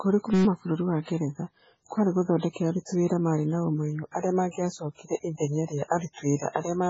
Ũkũũri kuuma kũrĩ bũrũri wa Ngeretha, kĩarĩ gũthondeka aruti wĩra marĩ na ũmenyeru arĩa mangĩacokire ithenya rĩa aruti wĩra arĩa